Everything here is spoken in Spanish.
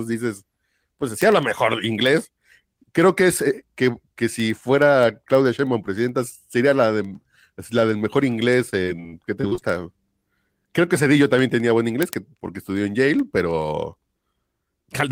dices, pues así habla mejor inglés. Creo que es eh, que, que, si fuera Claudia Sheinbaum presidenta, sería la, de, la del mejor inglés en que te gusta. Creo que Cedillo también tenía buen inglés, que, porque estudió en Yale, pero... Calderón tenía